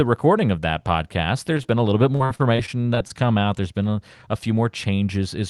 recording of that podcast, there's been a little bit more information that's come out. There's been a, a few more changes as